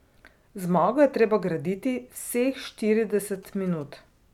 Zmago je treba graditi vseh štirideset minut.